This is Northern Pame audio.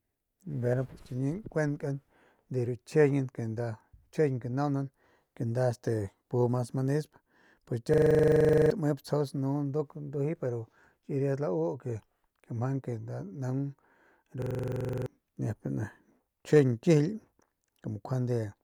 Ver chiñi nkuenk de ru chijiñ kuenta que nanaunan nda de ru que pu manesp pues kiau tamep snunduk ndujuy pero kiy riat la u ke mjang ke nda lanaung ru nep n aa chjijiñ kumu njuande